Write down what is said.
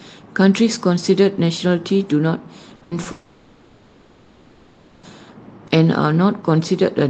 countries considered nationality do not enforce and are not considered A